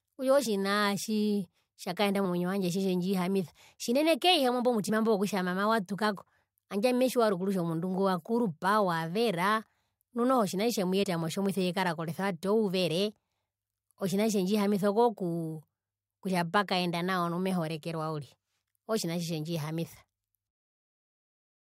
okutja ootjina tjitjakaenda momwinyo wandje tjitjendjihamisa tjinene keihamwa imbo mutima wokutja mama watu kako handje ami metjiwa rukuru kutja omundu ngo wakurupa wavera nu noho otjina tjitjemuyeta motjomuise eekara koresevate ouvere otjina tjitjendjihamisa okokuu kutja pakaendanao nu mehorekerwa uriri otjina tjitjendjihamisa.